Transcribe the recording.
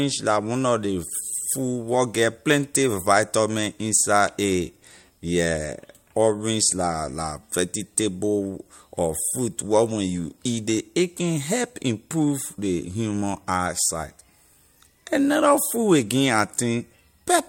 la one nor ley food wor get plenty vitamin inside a yeah orange la la la vegetable or fruit wor when you eat ley a can help improve ley human eye sight another food again I think pepper